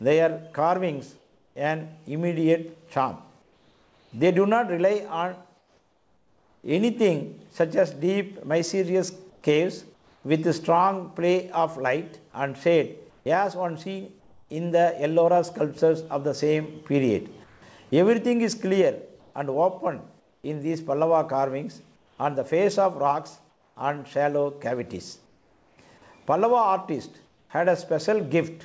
their carvings an immediate charm. They do not rely on anything such as deep mysterious caves with strong play of light and shade as one seen in the Ellora sculptures of the same period. Everything is clear and open in these Pallava carvings on the face of rocks and shallow cavities. Pallava artists had a special gift